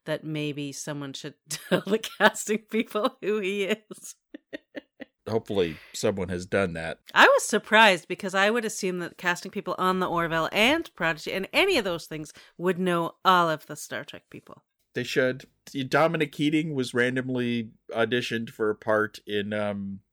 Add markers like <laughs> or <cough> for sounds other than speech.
that maybe someone should <laughs> tell the casting people who he is. Hopefully, someone has done that. I was surprised because I would assume that casting people on the Orville and Prodigy and any of those things would know all of the Star Trek people. They should. Dominic Keating was randomly auditioned for a part in um,